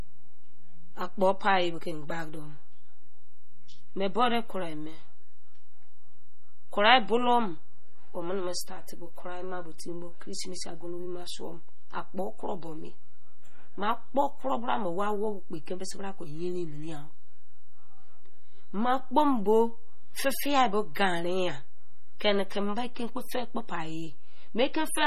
akpo pai ye ke emu gba de mene, me bode kruaie, kniai bulou me wu mene bo start bo kruai ma timi bo chriamas ogunu wei ma sou akpo kru boe, me akpo kro bra me me akpo kro brae waowobo kpo eken mise bra ke yerin mene yan o? Me akpo bo fe fiai bo ganren yan kene keme ba inke fe kpo pai ye, me inke fe